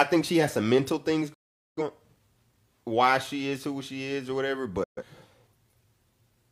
think she has some mental things why she is who she is or whatever, but